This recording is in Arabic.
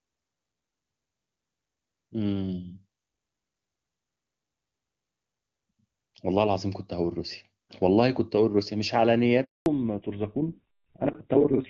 مم. والله العظيم كنت هقول روسيا والله كنت هقول روسيا مش على نياتكم ترزقون أنا كنت هقول روسيا